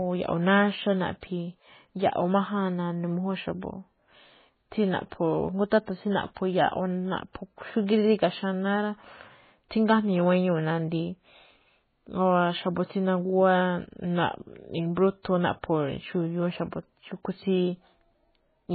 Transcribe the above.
ya̱ꞌo̱ náxá naꞌphi̱i̱, ya̱ꞌo̱ májáan nune̱ mújúún xa̱bo̱, tsí naꞌpho̱, jngó táta̱ tsí naꞌpho̱ ya̱ꞌo̱ xúgíí rí ríga̱ xanáá rá, tsíngajmii̱ guéño nandi. Óra̱ xa̱bo̱ tsí naguwá i̱mbrúthun naꞌpho̱ xuyuu xu̱kú tsí